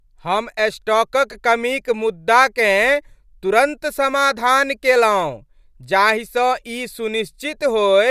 हम स्टॉकक कमीक मुद्दाकेँ तुरन्त समाधान केलहुँ जाहिसँ ई सुनिश्चित होय